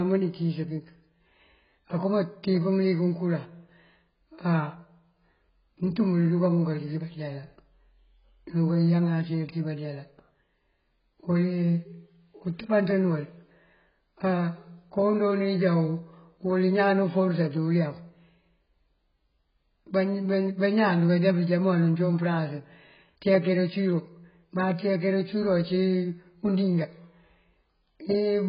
pínamooj tíis pink. Akëma ţíj mëlik unkulaŋ á muntum mul rukan bun kalil pëñal duka já náanţe kí bandeela. utëbanţën wul á koo joonun wí já uwël ñaan ţí ulef, bañaan dukajá bujá koowan cúun përasá cekereţiyo, má cekereţíyo ací undiŋa. Te